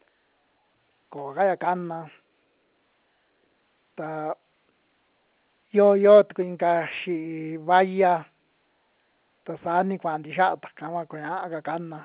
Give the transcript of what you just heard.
koo kaya kana. Ta yoo yo tuku inka xi'í vaya ta saa ni kuaa ntixiaa tuakava kuñaaka kana,